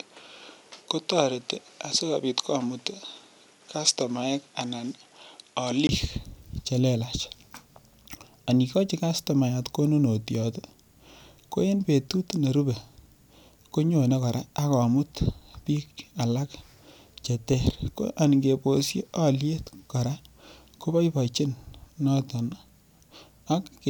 kotoreti asikobit komut kastomaek anan olik chelelach anikojin kastomayat konunotyot ko en betut nerubei konyone kora akomuto biik alak cheter angebosi oliet kora koboibochin noto ak